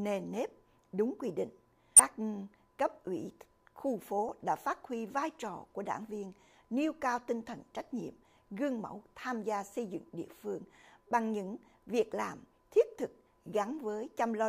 nền nếp đúng quy định. Các ừ, cấp ủy khu phố đã phát huy vai trò của đảng viên, nêu cao tinh thần trách nhiệm, gương mẫu tham gia xây dựng địa phương bằng những việc làm thiết thực gắn với chăm lo